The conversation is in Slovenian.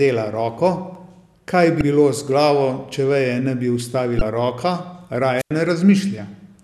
zadela roko, kaj bilo z glavo, če veje ne bi ustavila roka, raje ne razmišlja.